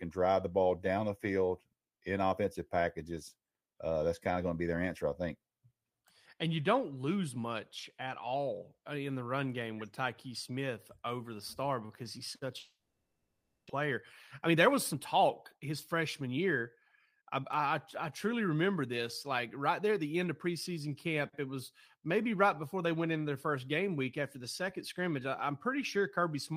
can drive the ball down the field in offensive packages. Uh, that's kind of going to be their answer, I think. And you don't lose much at all uh, in the run game with Tykee Smith over the star because he's such player. I mean, there was some talk his freshman year I, I, I truly remember this like right there at the end of preseason camp. It was maybe right before they went into their first game week after the second scrimmage. I, am pretty sure Kirby